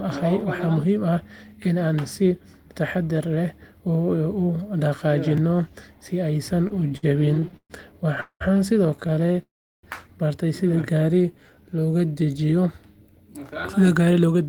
muxiim ah inan si tahadar leh udagajino si aysan ujawin, waxan Sidhokale barte sidha gari